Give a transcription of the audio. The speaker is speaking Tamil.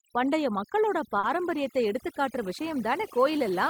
பண்டைய மக்களோட பாரம்பரியத்த எடுத்துக் காட்டுற விஷயம் தானே கோயில் எல்லாம்!